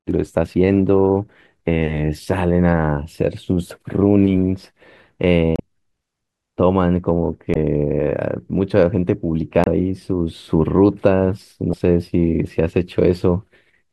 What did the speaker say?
lo está haciendo, eh, salen a hacer sus runnings, eh, toman como que ah, mucha gente publicando ahí sus, sus rutas. No sé si, si has hecho eso,